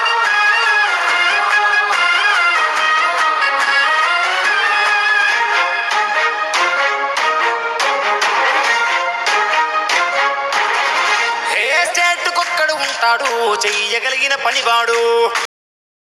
వాడు ఉంటాడు చెయ్యగలిగిన పనివాడు